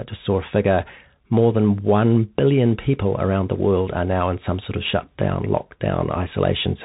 I just saw a figure more than 1 billion people around the world are now in some sort of shutdown, lockdown, isolation,